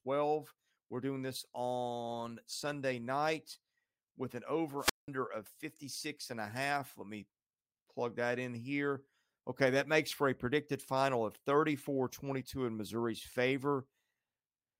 12. We're doing this on Sunday night with an over under of 56 and a half. Let me plug that in here. Okay, that makes for a predicted final of 34 22 in Missouri's favor.